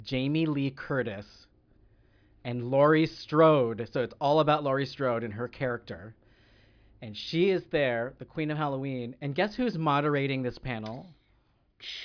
Jamie Lee Curtis and Laurie Strode. So it's all about Laurie Strode and her character. And she is there, the Queen of Halloween. And guess who's moderating this panel?